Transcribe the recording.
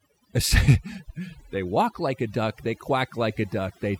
they walk like a duck, they quack like a duck, they